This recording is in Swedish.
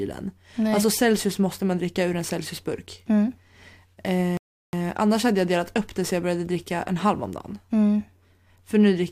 kylen. Nej. Alltså Celsius måste man dricka ur en Celsiusburk. Mm. Eh, annars hade jag delat upp det så jag började dricka en halv om dagen. Mm. För nu